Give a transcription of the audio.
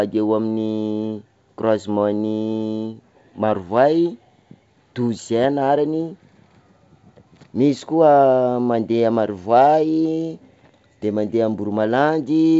de eo amin'ny croisementn'i Marovoay, Douzy zay anarany, misy koa mandeha Marovoay, de mande Amboromalandy,